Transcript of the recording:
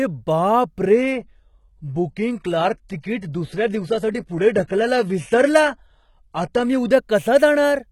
बाप रे! Booking clerk तिकीट दुसऱ्या दिवसासाठी पुढे ढकलायला विसरला. आता मी उद्या कसा जाणार?